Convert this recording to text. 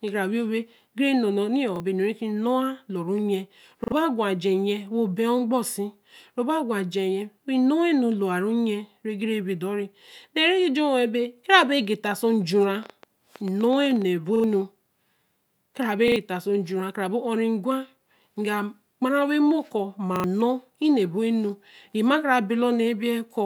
ōgu ru n̄no nn̄ēe bīre nn̄owa. Lawere re yen ru ba gwa jēr yrn wo bēe eē ogbo sīī, rubagwa Jernyen ammi nn̄o-wa nn̄o lōore nyen baī gurebor dornni, than re jor won, ēkara be geē ttāa sojure eē nn̄o wāa nne bōo-nu, kara gēe ttaā sō jure, kara bor. Ō re gwa ga gbere wen kōo mma nn̄o ēe n̄ne ebor nu ēe mma kara belāa ōn̄nere ēbēe kōo